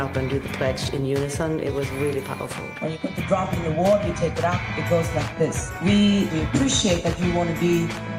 up and do the pledge in unison. It was really powerful. When you put the drop in the water, you take it out, it goes like this. We, we appreciate that you want to be